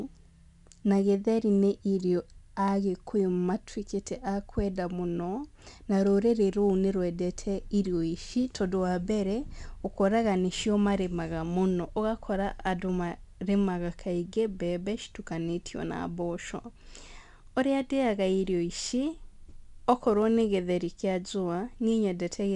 na gĩtheri nĩ irio agĩkũyũ matuĩkĩte a kwenda mũno, na rũrĩrĩ rũu nĩrwendete irio ici tondũ wa mbere, ũkoraga nĩcio marĩmaga mũno ũgakora andũ marĩmaga kaingĩ mbembe citukanĩtio na mboco. Ũrĩa ndĩaga irio ici, okorwo nĩ gĩtheri kĩa njũa, niĩ nyendete